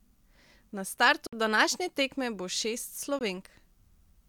Na startu današnje tekme bo šest Slovenk.